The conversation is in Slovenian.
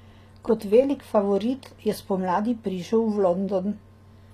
Kot velik favorit je spomladi prišel v London.